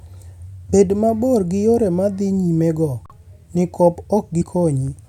Bed mabor gi yore ma dhi nyimego, nikop ok gikonyi.